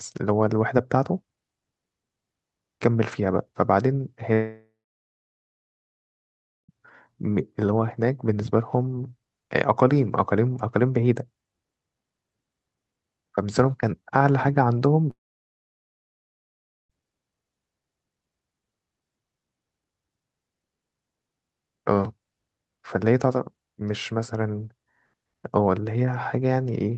اللي هو الوحدة بتاعته كمل فيها بقى فبعدين هناك م- اللي هو هناك بالنسبة لهم آه، اقاليم اقاليم اقاليم بعيدة فبالنسبة لهم كان اعلى حاجة عندهم اه فاللي هي تعتبر مش مثلا اه اللي هي حاجة يعني ايه